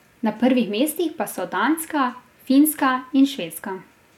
Na prvih mestih pa so Danska, Finska in Švedska.